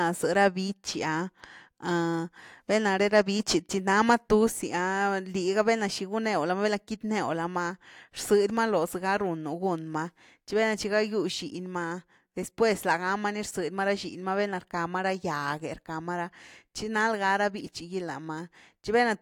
sza rha bichi ah, valnare ra bichi tchi nama tuzy ah, liga valna xi gunew lama, valna kitnew lama ah, rzedy ma loo za ga runu gún ma, tchi velna tchi gal gyw xiny ma ah, después lágama ni rzëdy ma ra xiny ma velna rka ma ra gyag’e rckama ra, tchi nalga ra bíchy gy lama tchi velna